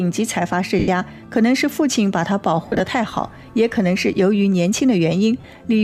级财阀世家，可能是父亲把他保护得太好，也可能是由于年轻的原因，李